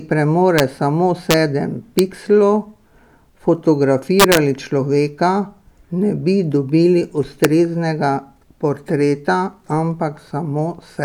premore samo sedem pikslov, fotografirali človeka, ne bi dobili ustreznega portreta, ampak samo